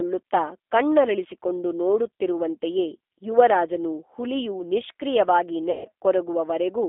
ಕಣ್ಣರಳಿಸಿಕೊಂಡು ನೋಡುತ್ತಿರುವಂತೆಯೇ ಯುವರಾಜನು ಹುಲಿಯು ನಿಷ್ಕ್ರಿಯವಾಗಿ ನೆಲಕ್ಕೊರಗುವ ವರೆಗೂ